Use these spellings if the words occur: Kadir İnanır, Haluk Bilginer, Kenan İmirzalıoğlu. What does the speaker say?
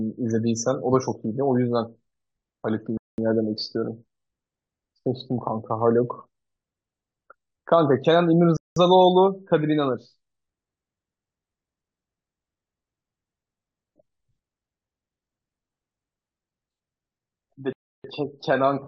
izlediysen o da çok iyiydi. O yüzden Haluk Bilginer demek istiyorum. Seçtim kanka Haluk. Kanka Kenan İmirzalıoğlu, Kadir İnanır. Bir de Ke- Kenan